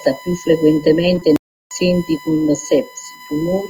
più frequentemente nei pazienti con sepsi, tumori